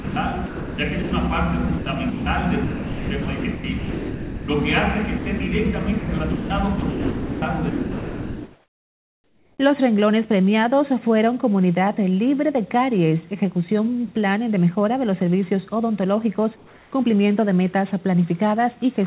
bucodental, ya que es una parte fundamental de nuestro sistema digestivo, lo que hace que esté directamente relacionado con nuestro estado de salud. Los renglones premiados fueron Comunidad Libre de Caries, ejecución planes de mejora de los servicios odontológicos, cumplimiento de metas planificadas y